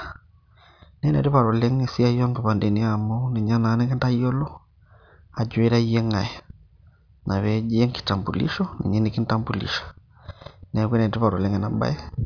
Na enetipat oleng' esiai onkipandeni amu ninye naa ninkintayiolo, ajo ira yie ng'ae. Na peji enkitambulisho, ninye nikintambulisha. Neeku enetipat oleng' enabae,